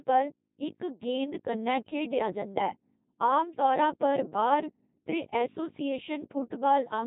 पर इक गेंद कन्नै खेढेआ जंदा ऐ, आमतौरा पर बाह्‌‌र, ते एसोसिएशन फुटबाल